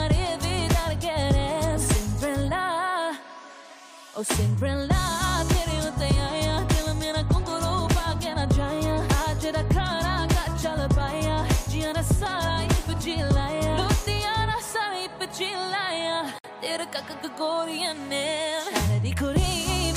Tare, Vidar, Get, Cinderella, Oh Cinderella, Tere, Otea, आया तेरे कक्क गोरिया ने शहर दी कुड़ी